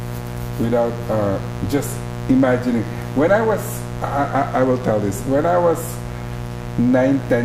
without uh, just imagining. When I was, I, I, I, will tell this, when I was nine, ten